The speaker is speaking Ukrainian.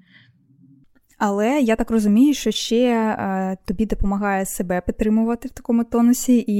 Але я так розумію, що ще е, тобі допомагає себе підтримувати в такому тонусі,